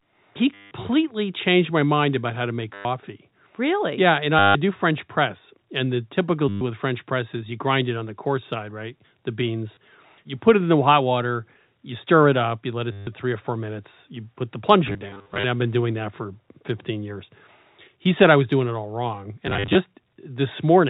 He completely changed my mind about how to make coffee. Really? Yeah, and I, do French press. And the typical with French press is you grind it on the coarse side, right? The beans. You put it in the hot water, you stir it up, you let it sit three or four minutes, you put the plunger down, right? I've been doing that for 15 years. He said I was doing it all wrong. And I just this morning